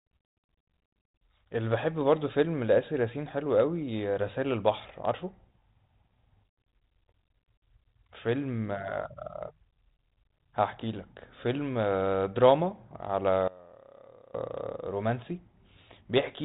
اللي بحب برضو فيلم لآسر ياسين حلو قوي رسائل البحر عارفه فيلم هحكي لك فيلم آه، دراما على آه، رومانسي بيحكي